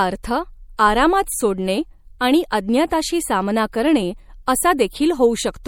अर्थ आरामात सोडणे आणि अज्ञाताशी सामना करणे असा देखील होऊ शकतो.